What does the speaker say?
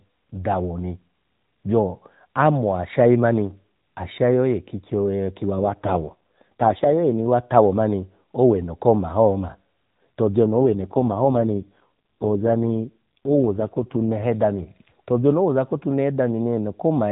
dawo ni byo amo ashayi mani, ashayi oye ki kyoweye ki wa tawo, ta ashayi oye ni wa tawo mani, oweno koma to byoni oweno koma ho mani, ozani, owoza kotunehe dami, byoni owoza kotunehe dami ni eno koma